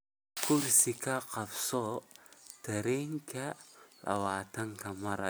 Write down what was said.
kursi ka qabsato tareenka lawatan -ka